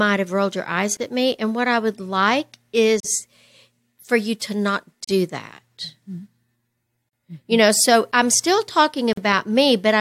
might have rolled your eyes at me. And what I would like is for you to not do that. Mm-hmm. You know, so I'm still talking about me, but